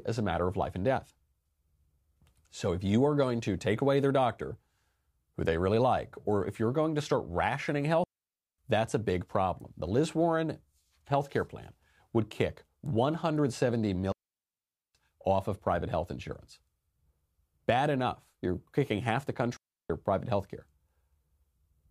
as a matter of life and death. So if you are going to take away their doctor, who they really like, or if you're going to start rationing health that's a big problem. The Liz Warren health care plan would kick 170 million off of private health insurance. Bad enough. You're kicking half the country their private health care.